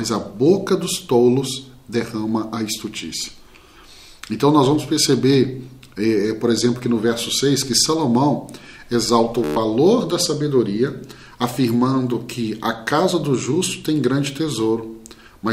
a boca dos tolos derrama a estutice. Então nós vamos perceber, eh, eh, por exemplo, que no verso 6, que Salomão exalta o valor da sabedoria, afirmando que a casa do justo tem grande tesouro, mas